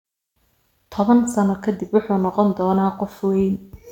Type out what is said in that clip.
Toban sano ka dib wuxuu noqon doonaa qof weyn